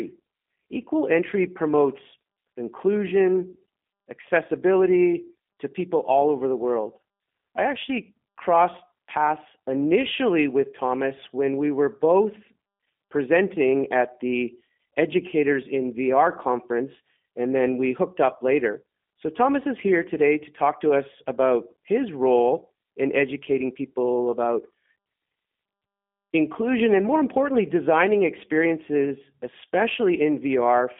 Equal Entry promotes inclusion, accessibility to people all over the world. I actually crossed paths initially with Thomas when we were both presenting at the Educators in VR conference, and then we hooked up later. So, Thomas is here today to talk to us about his role in educating people about inclusion and more importantly designing experiences especially in vr